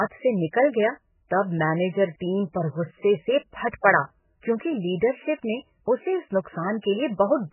हाथ से निकल गया तब मैनेजर टीम पर गुस्से से फट पड़ा क्योंकि लीडरशिप ने उसे इस नुकसान के लिए बहुत